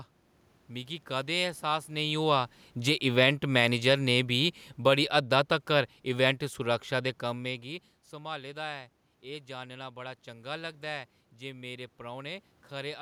मिगी कदें एह् ऐह्सास नेईं होआ जे इवेंट मैनेजरै ने बी बड़ी हद्दा तक्कर इवेंट सुरक्षा दे कम्में गी सम्हाले दा ऐ! एह् जानना बड़ा चंगा लगदा ऐ जे मेरे परौह्‌ने खरे